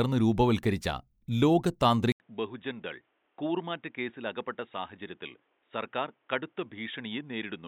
ചേർന്ന് രൂപവൽകരിച്ച ലോക താന്ത്രിക് ബഹുജൻദൾ കൂറുമാറ്റ കേസിലകപ്പെട്ട സാഹചര്യത്തിൽ സർക്കാർ കടുത്ത ഭീഷണിയെ നേരിടുന്നുണ്ട്